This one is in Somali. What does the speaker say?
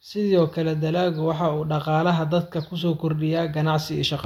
Sidoo kale, dalaggu waxa uu dhaqaalaha dalka ku soo kordhiyaa ganacsi iyo shaqo.